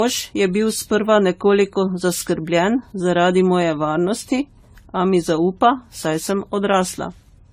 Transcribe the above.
Mož je bil sprva nekoliko zaskrbljen zaradi moje varnosti, a mi zaupa, saj sem odrasla.